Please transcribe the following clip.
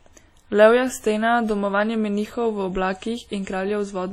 Levja stena, domovanje menihov v oblakih in kraljev z